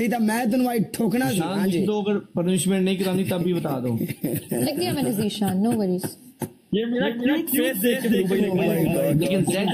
नहीं था मैं तेन वाइट ठोकना था हाँ जी तो अगर पनिशमेंट नहीं करानी तब भी बता दो लिख दिया मैंने जीशान नो वरीज ये मेरा क्यूट फेस देख के ब्लू भाई ने कहा माय गॉड लेकिन Z